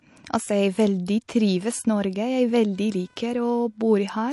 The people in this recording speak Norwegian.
Og så jeg veldig trives Norge, jeg veldig liker å bor her.